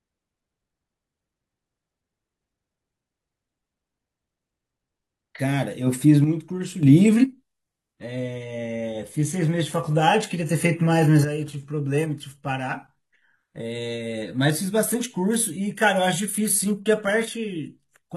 Cara, eu fiz muito curso livre, é, fiz seis meses de faculdade, queria ter feito mais, mas aí tive problema, tive que parar. É, mas fiz bastante curso e, cara, eu acho difícil sim, porque a parte